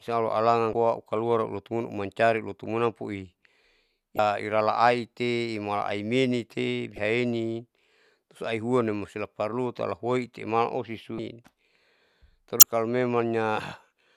insya allah alangan koa ukaluar ulutumun umancari loton mun ampoi ihulasa iralaain tehimala ainmenite ihaenin terus ainhula temalusia laparlu tauhuoite iman osi su ihenin, tarus kalo memangnya